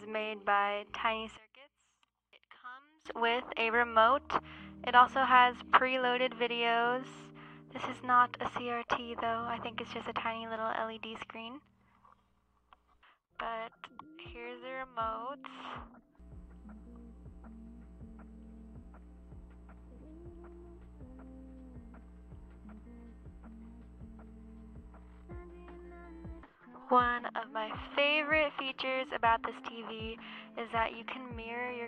made by Tiny Circuits. It comes with a remote. It also has preloaded videos. This is not a CRT though, I think it's just a tiny little LED screen. But here's the remote. One of my favorite features about this TV is that you can mirror your